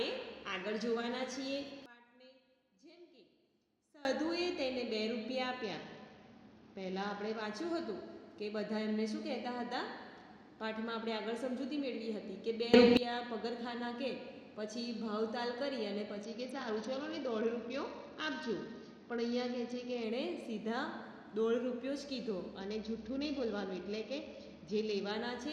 આગળ જોવાના છીએ પાઠને જેમ કે સાધુએ તેને બે રૂપિયા આપ્યા પહેલાં આપણે વાંચ્યું હતું કે બધા એમને શું કહેતા હતા પાઠમાં આપણે આગળ સમજૂતી મેળવી હતી કે બે રૂપિયા પગરખાના કે પછી ભાવતાલ કરી અને પછી કે સારું ચલો ને દોઢ રૂપિયો આપજો પણ અહીંયા કહે છે કે એણે સીધા દોઢ રૂપિયો જ કીધો અને જૂઠ્ઠું નહીં બોલવાનું એટલે કે જે લેવાના છે